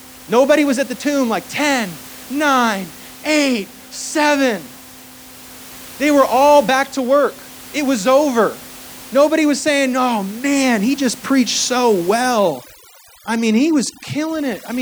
Nobody was at the tomb like 10, 9, 8, 7. They were all back to work. It was over. Nobody was saying, oh man, he just preached so well. I mean, he was killing it. I mean,